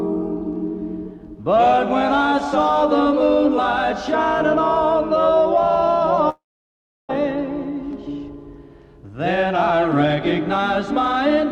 But when I saw the moonlight shining on the Wabash, then I recognized my